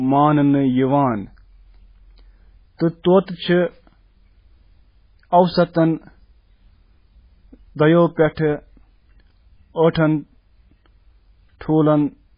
زنٛگہٕ، تہٕ پنجہِ زایگوڈاکٹائل کھۄر